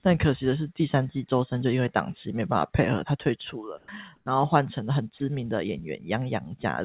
但可惜的是第三季周深就因为档期没办法配合，他退出了，然后换成了很知名的演员杨洋加